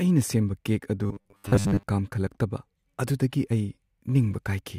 ꯑꯩꯅ ꯁꯦꯝꯕ ꯀꯦꯛ ꯑꯗꯨ ꯐꯖꯅ ꯀꯥꯝꯈꯠꯂꯛꯇꯕ ꯑꯗꯨꯗꯒꯤ ꯑꯩ ꯅꯤꯡꯕ ꯀꯥꯏꯈꯤ